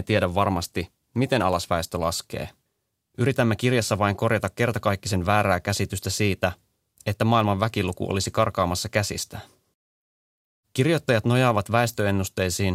tiedä varmasti, miten alasväestö laskee. Yritämme kirjassa vain korjata kertakaikkisen väärää käsitystä siitä, että maailman väkiluku olisi karkaamassa käsistä. Kirjoittajat nojaavat väestöennusteisiin,